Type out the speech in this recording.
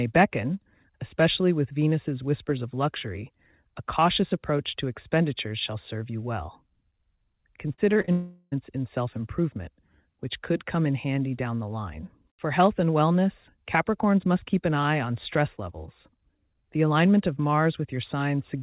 beckon, especially with Venus's whispers of luxury, a cautious approach to expenditures shall serve you well. Consider investments in self improvement, which could come in handy down the line. For health and wellness, Capricorns must keep an eye on stress levels, the alignment of Mars with your sign